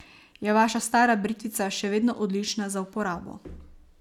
Je vaša stara britvica še vedno odlična za uporabo?